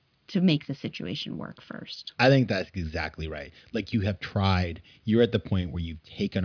to make the situation work first. I think that's exactly right. Like you have tried, you're at the point where you've taken